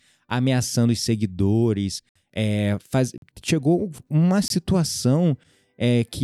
ameaçando os seguidores. É, faz... Chegou uma situação é,